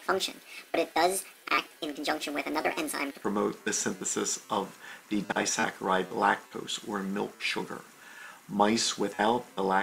function, but it does act in conjunction with another enzyme to promote the synthesis of the disaccharide lactose or milk sugar. Mice without the